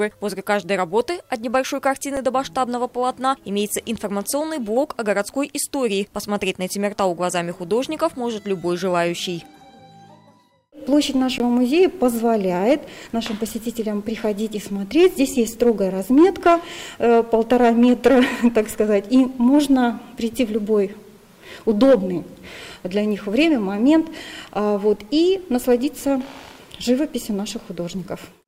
Возле каждой работы, от небольшой картины до масштабного полотна, имеется информационный блок о городской истории. Посмотреть на Тимиртау глазами художников может любой желающий площадь нашего музея позволяет нашим посетителям приходить и смотреть. Здесь есть строгая разметка, э, полтора метра, так сказать, и можно прийти в любой удобный для них время, момент, а, вот, и насладиться живописью наших художников.